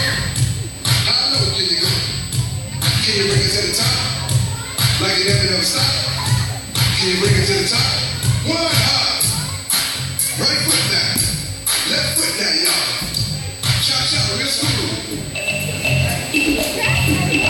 floor? I know can you go? Can you bring it to the top? Like you never, never stop. Can you bring it to the top? One hop. Right foot down.